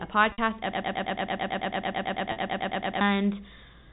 a podcast And